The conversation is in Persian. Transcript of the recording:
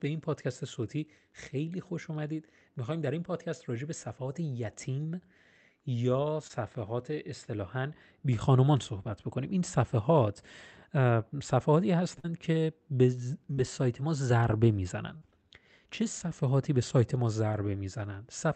به این پادکست صوتی خیلی خوش اومدید میخوایم در این پادکست راجع به صفحات یتیم یا صفحات اصطلاحا بی خانمان صحبت بکنیم این صفحات صفحاتی هستند که به سایت ما ضربه میزنن چه صفحاتی به سایت ما ضربه میزنن